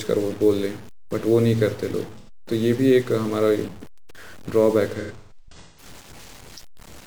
कर वो बोल लें बट वो नहीं करते लोग तो ये भी एक हमारा ड्रॉबैक है